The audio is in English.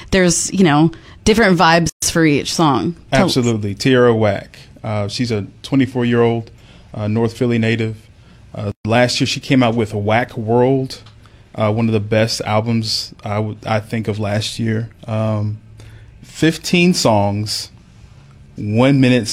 There's you know different vibes for each song. Absolutely, Tierra Whack. Uh, she's a 24 year old uh, North Philly native. Uh, last year, she came out with Whack World, uh, one of the best albums I, w- I think of last year. Um, 15 songs, one minute